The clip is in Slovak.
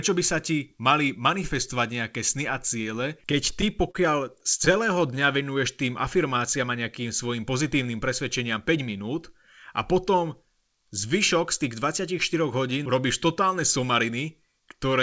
Prečo by sa ti mali manifestovať nejaké sny a ciele, keď ty pokiaľ z celého dňa venuješ tým afirmáciám a nejakým svojim pozitívnym presvedčeniam 5 minút a potom zvyšok z tých 24 hodín robíš totálne somariny,